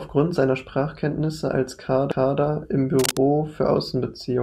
aufgrund seiner Sprachkenntnisse als Kader im "Büro für Außenbeziehungen"